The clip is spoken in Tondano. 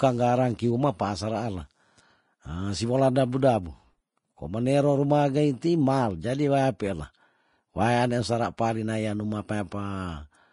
kan garang ki umah paa sera el si wola dabu dabu komenero rumagey ti mal jadi wea pe la waya ne sera palina waya numa peape